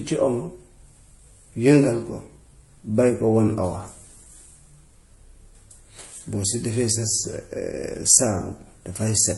ci omo, yëngal ko, bàyyi ko one hour, boo si defee sa sa saabu dafay set.